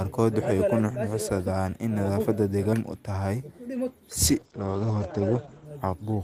Qaarkood waxay ku nuuxnuuxsadaan in nadaafadda deegaanku tahay si looga hortago caabuqa.